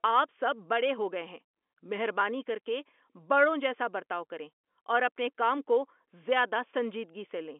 آپ سب بڑے ہو گئے ہیں! مہربانی کر کے بڑوں جیسا برتاؤ کریں اور اپنے کام کو زیادہ سنجیدگی سے لیں۔